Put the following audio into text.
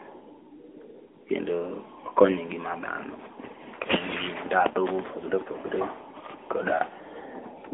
kendo okonyo engima dhano. En gi ndhadhu mopogore opogore koda